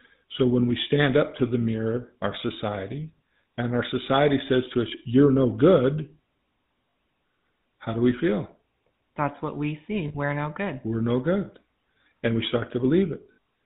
So when we stand up to the mirror, our society, and our society says to us, You're no good, how do we feel? That's what we see. We're no good. We're no good. And we start to believe it.